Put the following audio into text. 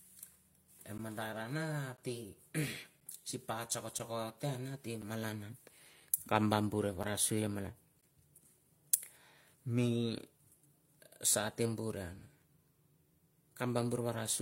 Ah mandarr hana ateh shi pah cho coh ceh neh malana, kam ah barah sureh malan. Mi soh tum burr, yia, kam bang bah warashurr